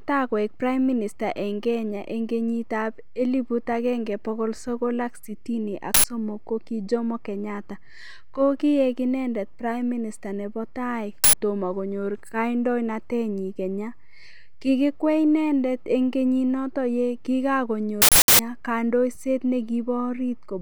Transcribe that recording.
koik prime minister en Kenya enkenyitab elibut agenge bokol sokol ak sitini ak somok ko ki Jomo Kenyatta ko koik inendet prime minister nebo tai kotomo konyor kandoinatet nyin Kenya, kikikwai inendet en kenyit noton yekika konyor Kenya konyoiset nekibo orit